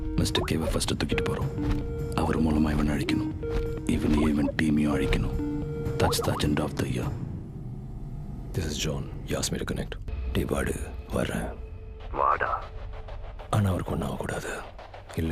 mister கேவை first தூக்கிட்டு போகிறோம் அவர் மூலமாக இவன் அழிக்கணும் இவனையும் இவன் டீமையும் அழிக்கணும் that's the agenda of the ஐயா திஸ் இஸ் ஜோன் யாஸ்மி டு கனெக்ட் டே பாடு வர்றேன் வாடா ஆனால் அவருக்கு ஒன்றும் ஆகக்கூடாது இல்லை